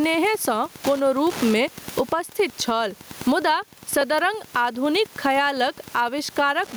पहिनेहेसँ कोनो रूपमे उपस्थित छल मुदा सदरङ्ग आधुनिक खयालक आविष्कारक